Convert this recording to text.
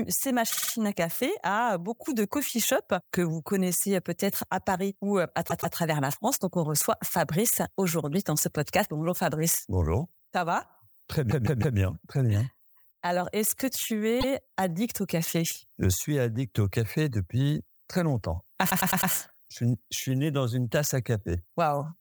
ses machines à café à beaucoup de coffee shops que vous connaissez peut-être à Paris ou à travers la France. Donc on reçoit Fabrice aujourd'hui dans ce podcast. Bonjour Fabrice. Bonjour. Ça va Très bien, très bien. Alors, est-ce que tu es addict au café Je suis addict au café depuis très longtemps. Ah. Je, suis né dans une tasse à café. Waouh,